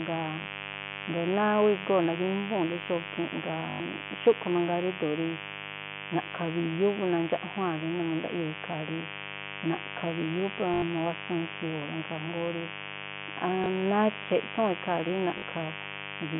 jngáa̱ a̱jndo̱o náá ú igóo̱ nagímbúu̱lí xógíínꞌ, jngáa̱ xúꞌkhui̱ mangaa ríndo̱o rí na̱ꞌkha̱ bi̱yú, nandxaꞌjuáa̱nlí numuu ndaꞌyoo̱ ikhaa̱ rí na̱ꞌkha̱ bi̱yú pa mawatuun i̱jioo̱ ra, khajngóó rí nacha̱ eꞌthúu̱n ikhaa̱ rí na̱ꞌkha̱